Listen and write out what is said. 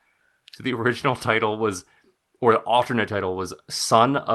So the original title was, or the alternate title was, "Son of